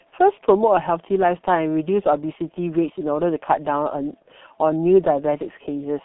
first promote a healthy lifestyle reduce obesity rates in order to cut down on on new diabetes cases